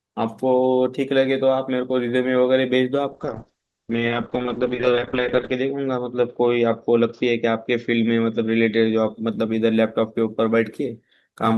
आपको ठीक लगे तो आप मेरे को रिज्यूमे वगैरह भेज दो आपका मैं आपको मतलब इधर अप्लाई करके देखूंगा मतलब कोई आपको लगती है कि आपके फील्ड में मतलब रिलेटेड जो आप मतलब इधर लैपटॉप के ऊपर बैठ के काम